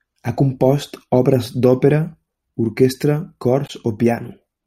Ha compost obres d'òpera, orquestra, cors o piano.